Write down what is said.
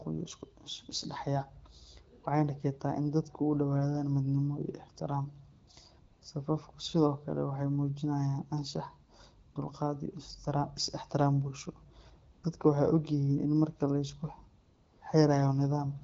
iyo isdhexyaac, waxayna keentaa in dadku u dhowaadaan midnimo iyo ixtiraam. Safafku sidoo kale waxay muujinayaan anshax, dulqaad iyo is ixtiraam bulsho. Dadka waxay ogyihiin in marka la isku xeerayo nidaam,